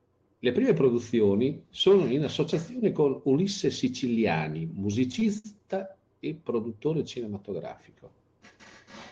Le prime produzioni sono in associazione con Ulisse Siciliani, musicista e produttore cinematografico.